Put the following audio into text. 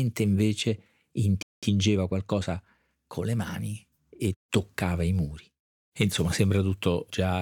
invece intingeva qualcosa con le mani e toccava i muri. E insomma, sembra tutto già